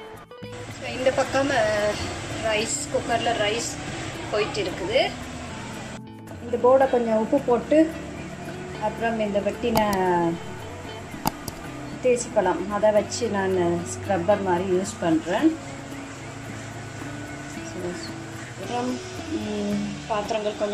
rice குக்கரில் rice போயிட்டு இருக்குது இந்த போர்டை கொஞ்சம் உப்பு போட்டு அப்புறம் இந்த வெட்டின தேசி பழம் அதை வச்சு நான் ஸ்க்ரப்பர் மாதிரி யூஸ் பண்ணுறேன் அப்புறம் பாத்திரங்கள்